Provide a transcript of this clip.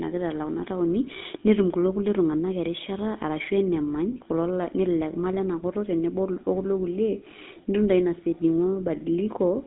venye nagira aalalau kuna taoni netum kulo kulie tunganak erishata arashu enemany, kulo nelelek leme ilena kutuk, tenebo okulo kulie, nitum taa ina saa ejing'u mabadiliko orkuaak.